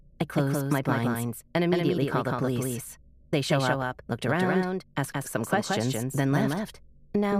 I close my blinds and immediately call the police. They show up, looked around, asked some questions, then left.